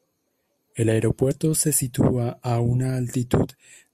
El aeropuerto se sitúa a una altitud